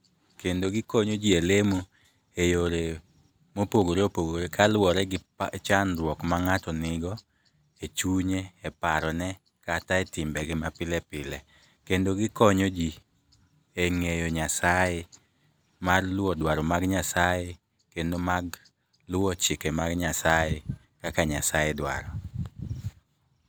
kendo gikonyoji e lemo mopogore opogore kaluwore gi chandruok ma ng'ato nigo e chunye, e parone, kata e timbege ma pile pile. Kendo gikonyo ji e ng'eyo Nyasaye, mar luwo dwaro mar Nyasaye kendo mag luwo chike mag Nyasaye kaka Nyasaye dwaro.